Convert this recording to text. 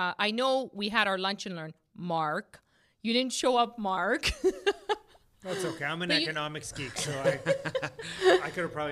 Uh, I know we had our lunch and learn, Mark. You didn't show up, Mark. That's okay. I'm an but economics you... geek, so I, I could have probably